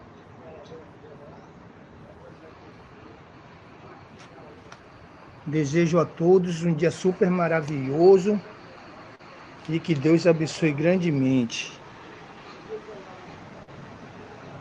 Desejo a todos um dia super maravilhoso e que Deus abençoe grandemente.